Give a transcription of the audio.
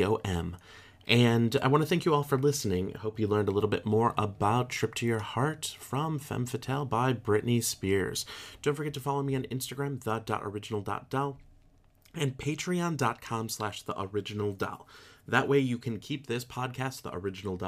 O M. And I want to thank you all for listening. Hope you learned a little bit more about Trip to Your Heart from Femme Fatale by Britney Spears. Don't forget to follow me on Instagram, the.original.doll and patreon.com slash the original doll that way you can keep this podcast the original doll